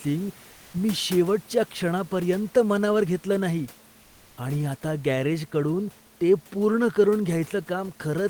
मी शेवटच्या क्षणापर्यंत मनावर घेतलं नाही आणि आता गॅरेजकडून ते पूर्ण करून घ्यायचं काम खरंच